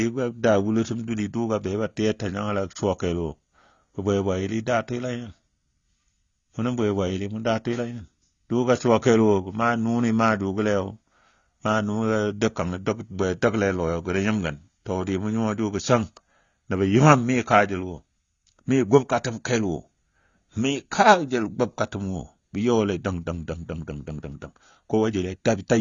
daa wulotəm dul dʊʊgɔ be ba tiya tanjangəl a suwa kelwo gə be bwaili daa twila nyin mʊnən be bwayili mʊn daa twila nyin. Dʊʊgo suwa wo gə na nʊni maa jʊgɔle naa nʊ a dou kang a dəng bwe dəgle lɔi gə jə nyin gən to dii mʊn nyuwa jʊgɔ səng nəbɔ yɨman mi kaajəl. Mi gʊbkatəm kel wo mi kaajəl gʊbkatəm wo bə yɔle dəng dəng dəng dəng kowa jeli bə ta